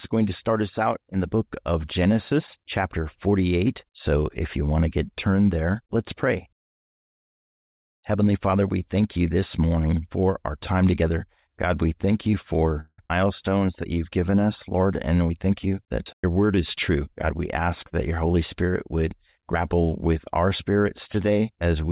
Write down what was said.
going to start us out in the book of Genesis, chapter 48. So if you want to get turned there, let's pray. Heavenly Father, we thank you this morning for our time together. God, we thank you for milestones that you've given us, Lord, and we thank you that your word is true. God, we ask that your Holy Spirit would grapple with our spirits today as